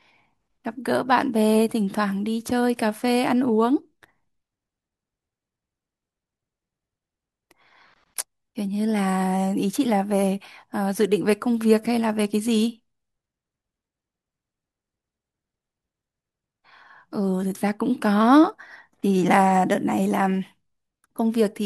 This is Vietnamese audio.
gặp gỡ bạn bè, thỉnh thoảng đi chơi cà phê ăn uống. Kiểu như là ý chị là về ờ, dự định về công việc hay là về cái gì? Ừ, thực ra cũng có. Thì là đợt này làm công việc